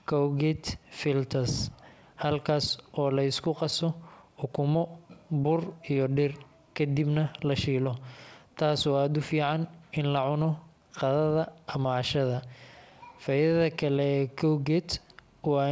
courgette filters halkas oo liskugaso ukuumo bur iyo dir kadib neh lashilo taas oo aad uficn in lacuno qadada ama cashada. Faidada kale oo cougette wa